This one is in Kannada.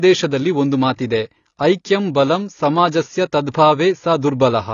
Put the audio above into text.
ದೇಶದಲ್ಲಿ ಒಂದು ಮಾತಿದೆ ಐಕ್ಯಂ ಬಲಂ ಸಮಾಜಸ್ಯ ತದ್ಭಾವೇ ಸ ದುರ್ಬಲಃ।